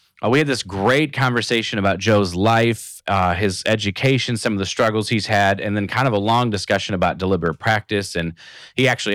Uh, we had this great conversation about Joe's life, uh, his education, some of the struggles he's had, and then kind of a long discussion about deliberate practice. And he actually